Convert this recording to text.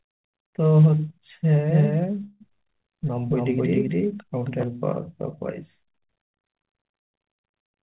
তো হচ্ছে নব্বই ডিগ্রি কাউন্টার ক্লকওয়াইজ